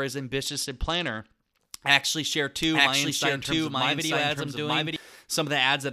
his ambitious and planner. I actually share too my insight in terms of my video ads I'm doing, some of the ads that